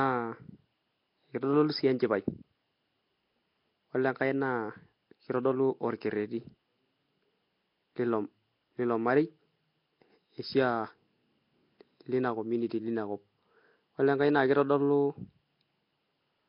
naa kitodolu sii enchipai ore enkae naa kitodolu orkereti Lilo marei ashu lina comuniti lina kop ,yiolo enkae naa kitodolu